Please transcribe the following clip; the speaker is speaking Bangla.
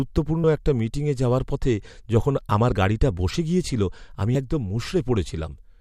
গুরুত্বপূর্ণ একটা মিটিংয়ে যাওয়ার পথে যখন আমার গাড়িটা বসে গিয়েছিল, আমি একদম মুষড়ে পড়েছিলাম।